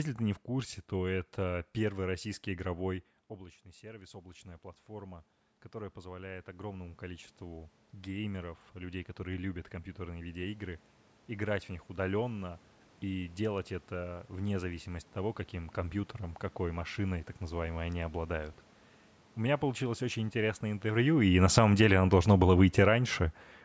Если ты не в курсе, то это первый российский игровой облачный сервис, облачная платформа, которая позволяет огромному количеству геймеров, людей, которые любят компьютерные видеоигры, играть в них удаленно и делать это вне зависимости от того, каким компьютером, какой машиной так называемой они обладают. У меня получилось очень интересное интервью, и на самом деле оно должно было выйти раньше,